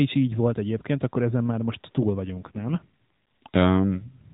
is így volt egyébként, akkor ezen már most túl vagyunk, nem?